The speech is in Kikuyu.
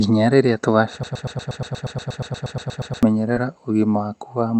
Nginya rĩrĩa tũgũcemania menyerera ũgima waku wa